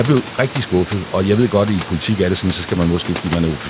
blev rigtig skuffet, og jeg ved godt, at i politik er det sådan, så skal man måske, fordi man er